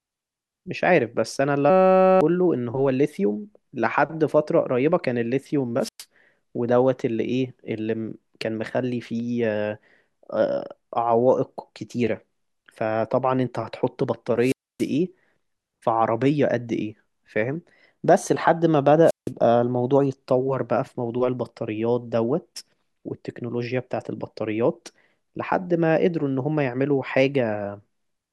مش عارف بس انا اللي كله ان هو الليثيوم لحد فتره قريبه كان الليثيوم بس ودوت اللي ايه اللي م- كان مخلي فيه آه، آه، عوائق كتيره فطبعا انت هتحط بطاريه ايه في عربية قد إيه فاهم بس لحد ما بدأ يبقى الموضوع يتطور بقى في موضوع البطاريات دوت والتكنولوجيا بتاعت البطاريات لحد ما قدروا إن هم يعملوا حاجة